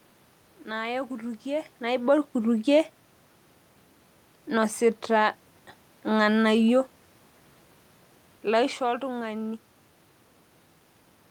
naaibor kutukie. inosita ilnganayio. naishoo oltungani.